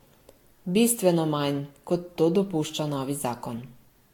Bistveno manj, kot to dopušča novi zakon.